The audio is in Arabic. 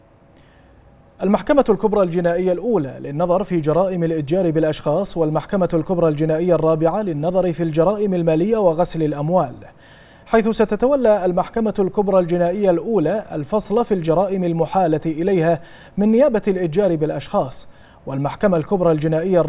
المحكمة الكبرى الجنائية الأولى للنظر في جرائم الإتجار بالأشخاص والمحكمة الكبرى الجنائية الرابعة للنظر في الجرائم المالية وغسل الأموال حيث ستتولى المحكمة الكبرى الجنائية الأولى الفصل في الجرائم المحالة إليها من نيابة الإتجار بالأشخاص والمحكمة الكبرى الجنائية